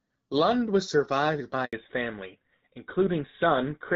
Lund was survived by his family, including son